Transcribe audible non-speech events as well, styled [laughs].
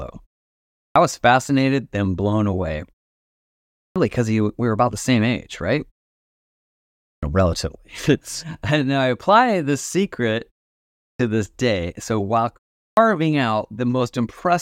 was fascinated, then blown away. Partly because we were about the same age, right? know, relatively. [laughs] and I apply this secret to this day. So while carving out the most impressive